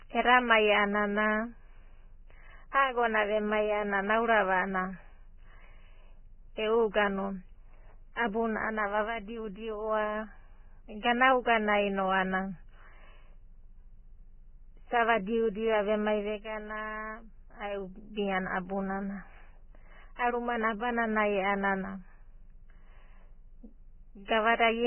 Eda mai a'anana, a'a agona vemai a'anana nana aurava a'ana e'u abu na a'ana vava diudiu a. Ganauga nai no isa va diudiua vemai vegana a'a e'u miana abunana. A'a rumana abananai a'ana gavada